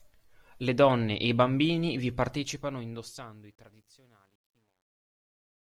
Le donne e i bambini vi partecipano indossando i tradizionali kimono.